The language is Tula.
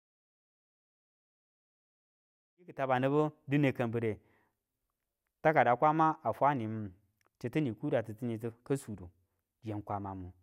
ya kuti wari ya ki chibe nibi wariyu ki taba nibu dine kambire. Taki da kwama a fwa nimi chitu ni kuda titinitu ka sudu, kam kwamamu